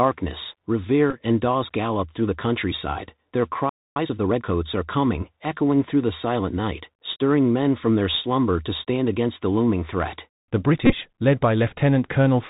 darkness, Revere and Dawes gallop through the countryside, their cries of the redcoats are coming, echoing through the silent night, stirring men from their slumber to stand against the looming threat. The British, led by Lieutenant Colonel